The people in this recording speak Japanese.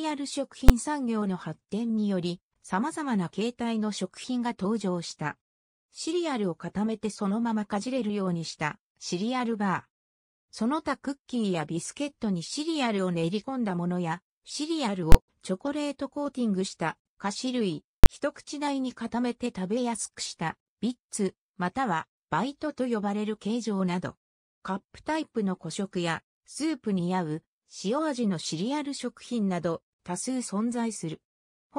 アル食品産業の発展により、様々な形態の食品が登場した。シリアルを固めてそのままかじれるようにしたシリアルバー。その他クッキーやビスケットにシリアルを練り込んだものや、シリアルをチョコレートコーティングした菓子類、一口大に固めて食べやすくしたビッツ、またはバイトと呼ばれる形状など、カップタイプの古食やスープに合う塩味のシリアル食品など多数存在する。ホ